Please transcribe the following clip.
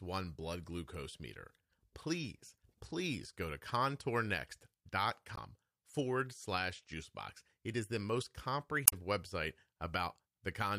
One blood glucose meter. Please, please go to contournext.com forward slash juicebox. It is the most comprehensive website about the